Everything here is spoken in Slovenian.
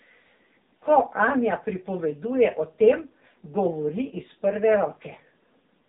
Ko Anja pripoveduje o tem, govori iz prve roke.